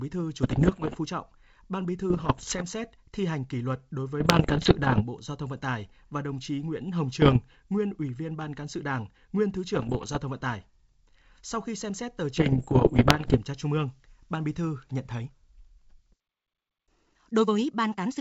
Bí thư Chủ tịch nước Nguyễn Phú Trọng, Ban Bí thư họp xem xét thi hành kỷ luật đối với Ban Cán sự Đảng Bộ Giao thông Vận tải và đồng chí Nguyễn Hồng Trường, nguyên Ủy viên Ban Cán sự Đảng, nguyên Thứ trưởng Bộ Giao thông Vận tải. Sau khi xem xét tờ trình của Ủy ban Kiểm tra Trung ương, Ban Bí thư nhận thấy Đối với Ban Cán sự